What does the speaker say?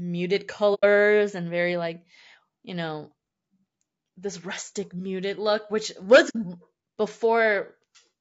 muted colors and very like, you know, this rustic muted look, which was before